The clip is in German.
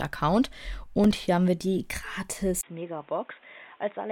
Hauptaccount und hier haben wir die gratis Megabox. Als